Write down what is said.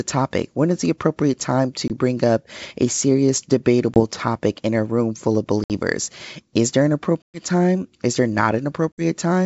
topic? When is the appropriate time to bring up a serious debatable topic in a room full of believers? Is there an appropriate time? Is there not an appropriate time?